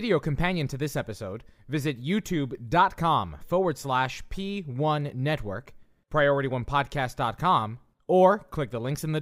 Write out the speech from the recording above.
video companion to this episode, visit youtube.com forward slash P1 Network, priority1podcast.com, or click the links in the